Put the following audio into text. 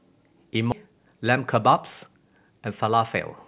Imoni Lamb Kebabs and Falafel